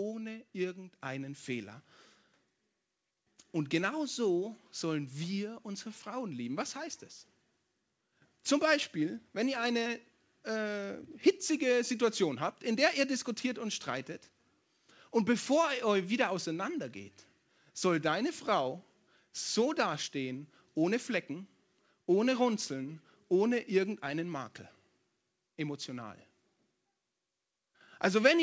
ohne irgendeinen Fehler, und genau so sollen wir unsere Frauen lieben. Was heißt es? Zum Beispiel, wenn ihr eine äh, hitzige Situation habt, in der ihr diskutiert und streitet, und bevor ihr euch wieder auseinandergeht, soll deine Frau so dastehen, ohne Flecken, ohne Runzeln, ohne irgendeinen Makel, emotional. Also wenn